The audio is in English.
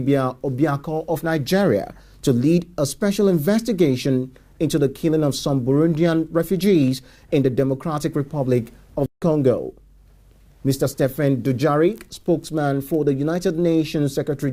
Obiakor of Nigeria to lead a special investigation into the killing of some Burundian refugees in the Democratic Republic of Congo. Mr. Stephen Dujarric, spokesman for the United Nations Secretary